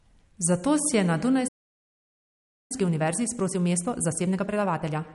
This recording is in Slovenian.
Zato si je na dunajski univerzi izprosil mesto zasebnega predavatelja.